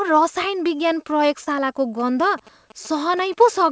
रसायन विज्ञान प्रयोगशालाको गन्ध सहनै पो सक्दिनँ।